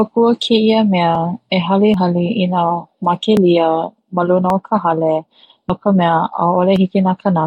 kokua keia mea e halihali i na makelia ma luna o ka hale no ka mea ʻaʻole hiki na kanaka